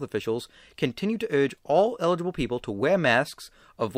officials continue to urge all eligible people to wear masks, avoid